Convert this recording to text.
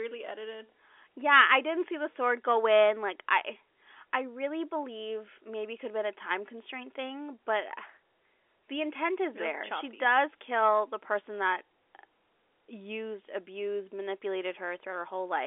weirdly edited yeah i didn't see the sword go in like i i really believe maybe could have been a time constraint thing but the intent is there choppy. she does kill the person that used, abused, manipulated her throughout her whole